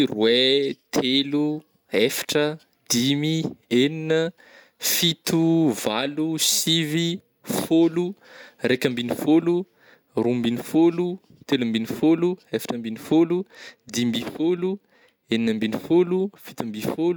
roe, telo, eftra, dimy, enina, fito, valo, sivy, fôlo, raika ambin'ny fôlo, roa ambin'ny fôlo, telo ambin'ny fôlo, eftra ambin'ny fôlo, di- mby fôlo, enina ambin'ny fôlo, fito amby fôlo,